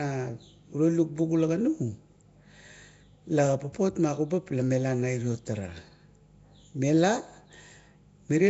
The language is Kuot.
na ure lukbuk ula ganu la papot ma kubap lamela nai iro tara, mela